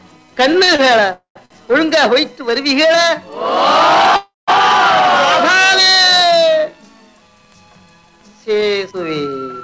கண்ணுகள ஒழுங்கா போயிட்டு வருவீகள